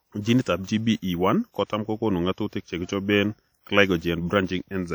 Genit ab GBE1 kotam kokoonu ng'atutik chekichobeen glycogen branching enzyme